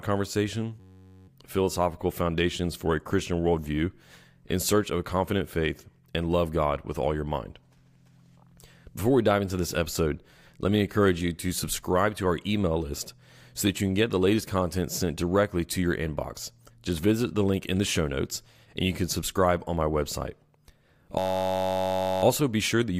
Conversation, Philosophical Foundations for a Christian Worldview, In Search of a Confident Faith, and love God with all your mind. Before we dive into this episode, let me encourage you to subscribe to our email list so that you can get the latest content sent directly to your inbox. Just visit the link in the show notes and you can subscribe on my website. Also, be sure that